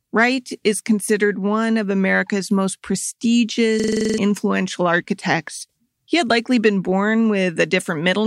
Wright is considered one of America's most prestigious influential architects. He had likely been born with a different middle